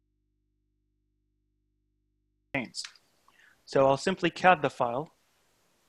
contains. So I'll simply cat the file,